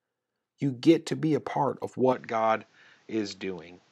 You get to be a part of what God is doing.